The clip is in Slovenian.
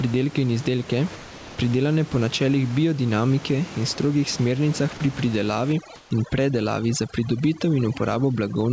pridelke in izdelke, pridelane po načelih biodinamike in strogih smernicah pri pridelavi in predelavi za pridobitev in uporabo blagovne